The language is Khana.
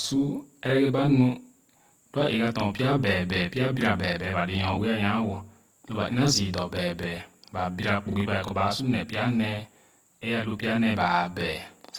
su ɛgere ba nu lo a ɛga tɔn pya bɛɛbɛɛ pya bira bɛɛbɛɛ ba le nyoue any an wo lo ba ina zü dɔ bɛɛbɛɛ ba bira kpugo ba wɛɛ kɔ ba a su ne pya nee e alu pya wee ba abɛɛ sa